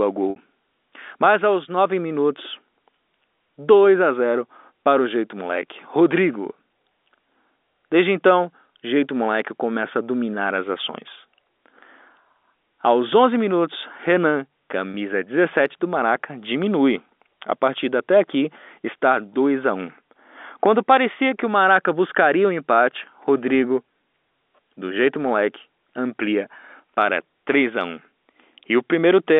ao gol. Mas aos nove minutos, 2 a 0 para o Jeito Moleque. Rodrigo. Desde então, Jeito Moleque começa a dominar as ações. Aos 11 minutos, Renan, camisa 17 do Maraca, diminui. A partida até aqui está 2 a 1. Quando parecia que o Maraca buscaria o um empate, Rodrigo, do jeito moleque, amplia para 3 a 1. E o primeiro